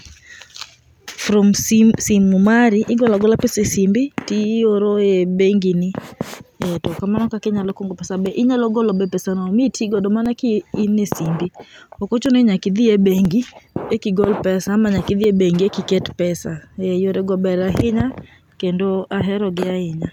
from sim, simu mari, igolo agola pesa e simbi tioro e bengi ni. eeh to kamano e kaka inyalo kungo pesa . Be inyalo golo pesano mitigo mana kaen e simbi, ok ochuno ni nyaka idh e bengi ek aigol pesa ama nyaka idhi e bengi eki ket pesa . Eeeh yore go ber ahinya kendo ahero gi ahinya